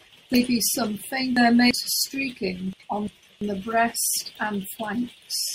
There may be some faint streaking on the breast and flanks.